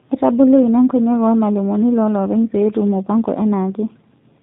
Etabolo ina nkonyek oo lmalimuni loolopeny pee etum mupango enaake